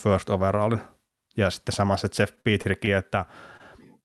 first overall. Ja sitten samassa Jeff Petrikin, että